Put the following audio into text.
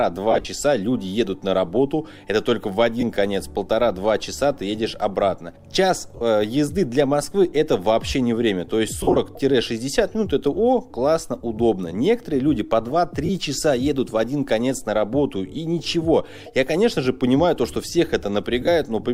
часа люди едут на работу, это только в один конец, полтора-два часа ты едешь обратно. Час э, езды для Москвы это вообще не время. То есть 40-60 минут это о, классно, удобно. Некоторые люди по 2-3 часа едут в один конец на работу и ничего. Я, конечно же, понимаю то, что всех это напрягает, но,